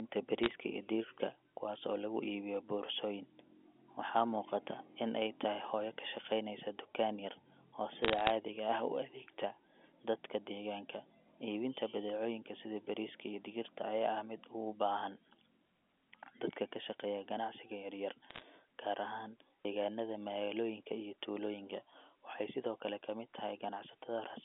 bariiska iyo digirta, kuwaas oo lagu iibiyo boorsooyin. Waxaa muuqata in ay tahay hooyo ka shaqeyneysa tukaan yar, oo sida caadiga ah u adeegta dadka deegaanka. Iibinta badeecooyinka sida bariiska iyo digirta ayaa ah mid aad ugu baahan dadka ka shaqeeya ganacsiga yaryar, gaar ahaan deegaanada magaalooyinka iyo tuulooyinka. Waxay sidoo kale ka mid tahay ganacsatada